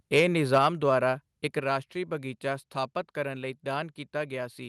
ਇਹ ਨਿਜ਼ਾਮ ਦੁਆਰਾ ਇੱਕ ਰਾਸ਼ਟਰੀ ਬਗ਼ੀਚਾ ਸਥਾਪਤ ਕਰਨ ਲਈ ਦਾਨ ਕੀਤਾ ਗਿਆ ਸੀ।